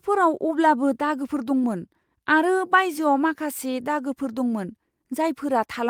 खिरखिफोराव अब्लाबो दागोफोर दंमोन, आरो बायजोआव माखासे दागोफोर दंमोन, जायफोरा